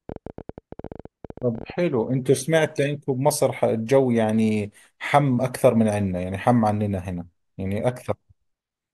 طب حلو انتوا سمعت انتوا بمصر ح- الجو يعني حم اكثر من عندنا يعني حم عننا هنا يعني اكثر